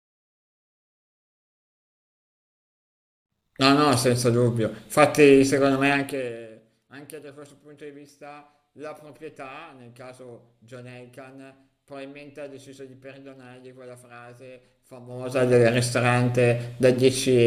No, no, senza dubbio. Infatti, secondo me, anche, anche da questo punto di vista, la proprietà, nel caso John Elkann, probabilmente ha deciso di perdonargli quella frase famosa del ristorante da 10